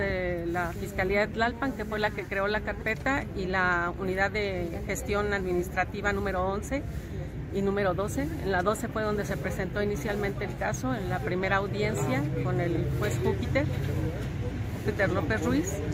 de la Fiscalía de Tlalpan, que fue la que creó la carpeta, y la unidad de gestión administrativa número 11 y número 12. En la 12 fue donde se presentó inicialmente el caso, en la primera audiencia con el juez Júpiter. Peter López Ruiz,